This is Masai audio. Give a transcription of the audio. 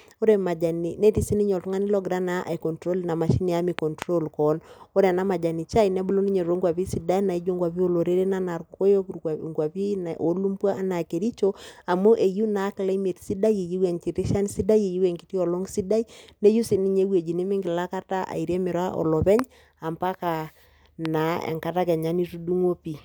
, ore majani, netii sininye oltung'ani logira naa aikontrol ina mashini amu meikontrol koon. Ore enamajani chai nebulu ninye toonkuapi sidain naaijo inkuapi ooloreren anaa ilkoyok, inkuapi oolumbwa anaa kericho amu eyou naa climate sidai eyou enkiti shan sidai, eyou enkiti olong' sidai neyou siininye ewueji nimingil aaikata airem ira olopeny ampaka naa kenya enkata nitudung'o pii.